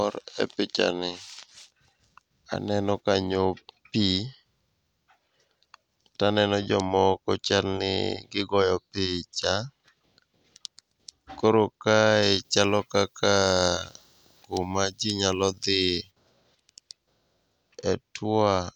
e pichani aneno kanyo pi taneno jomoko chalni gigo picha, koro kae chalo kaka kuma ji nyalo dhi e tour